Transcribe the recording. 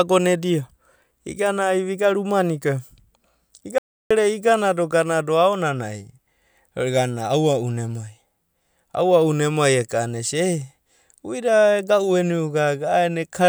agona edio igana ai vigana rumana ika. Iganagere'a igana do ganado aonana ai eraviravi ai agona edio igana ai vigana rumana ika. Iganagere'a iganado ganado aonana ai au'a'una emai eka'ana esia ei uida e ga'uveni'u gaga a'aen